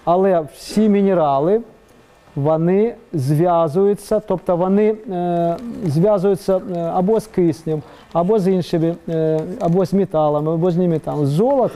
але всі мінерали вони зв'язуються, тобто вони е, зв'язуються е, або з киснем, або з іншими, е, або з металами, або з неметалами. Золото